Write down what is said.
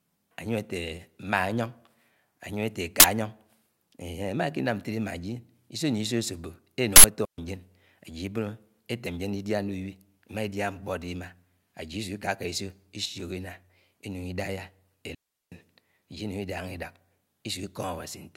. Áñyem áté mmá ányóng, anyem áté éká añyóng, eti émá kinám ntélé ñyén ìsó ésóbó eñúng étóngo, ñjen ájid ìbónó, etém ñjén ñdidia ñnúwo, im̃áa idiá mufọ ádé imáa ájid ikáisó isúk ìkaká isó isúkinña inúng, idaiyá Élém ájid inúng idángaidák isún ìiom áwási